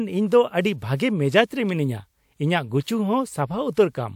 ᱤᱧ ᱫᱚ ᱟᱹᱰᱤ ᱵᱷᱟᱜᱮ ᱢᱮᱡᱟᱡ ᱨᱮ ᱢᱤᱱᱟᱹᱧᱟ ᱾ ᱤᱧᱟᱜ ᱜᱩᱪᱩ ᱦᱚᱸ ᱥᱟᱯᱷᱟ ᱩᱛᱟᱹᱨ ᱠᱟᱢ